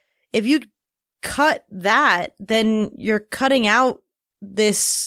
If you cut that, then you're cutting out this